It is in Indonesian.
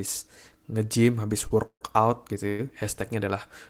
habis nge-gym, habis workout gitu, hashtagnya adalah